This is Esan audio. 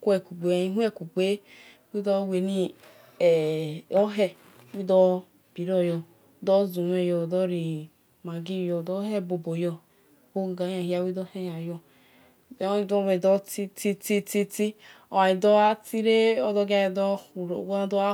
kue kugbe udo hel no hel udo biro yor udo zumhen yor udor ri magi yor dor hel bobo yor boga bhe bia udor hean yor den odor tititi oghai dor gha tire oyan dor gha